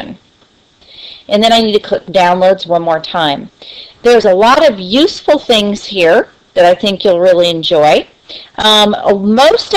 And then I need to click downloads one more time. There's a lot of useful things here that I think you'll really enjoy. Um, most